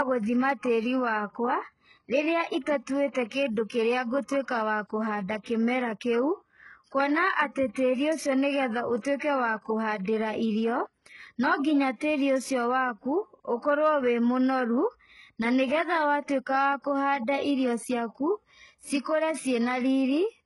gũthima tĩri wakwa, rĩrĩa itatuĩte kindũ kĩrĩa ngũtuĩka wa kũhanda kĩmera kĩũ, kuona atĩ tĩrĩ ũcio nĩgetha ũtuĩke wa kũhandĩra irio, nongĩnya tĩri ũcio waku, ũkorwo wĩ mũnoru, na nĩgetha watuĩka wa kũhanda irio ciaku, cikũre ciĩna riri,